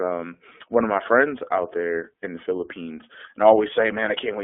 um one of my friends out there in the Philippines, and I always say, man, I can't